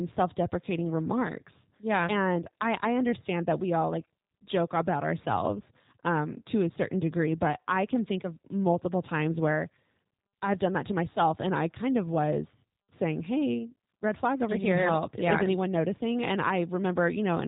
self deprecating remarks. Yeah. And I, I understand that we all like joke about ourselves um, to a certain degree, but I can think of multiple times where I've done that to myself and I kind of was saying, hey, red flag over here. Yeah. Is anyone noticing? And I remember, you know, in